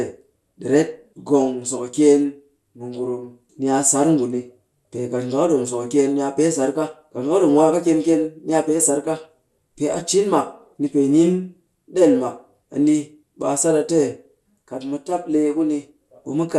ɗi ret gong sokɨkyeen mu ngurum ni a sar nguni. Pee kat nga kɨ ɗom sokɨkyeen, ni a pee sar ka. Kat nga kɨ ɗom waa ka kyen kyen, ni a pee sar ka. Pee a cin mak, ni pee nin ɗel mak. A ni ɓe a sat ate kat mu tap lee ku ni, ɓe mu